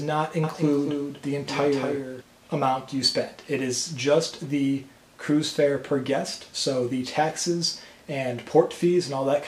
not include the entire amount you spent. It is just the cruise fare per guest, so the taxes and port fees and all that